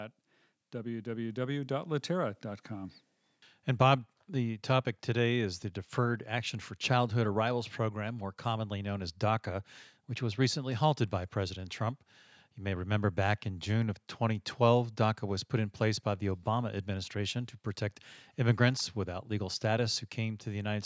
www.litera.com. And Bob, the topic today is the Deferred Action for Childhood Arrivals Program, more commonly known as DACA, which was recently halted by President Trump. You may remember back in June of 2012, DACA was put in place by the Obama administration to protect immigrants without legal status who came to the United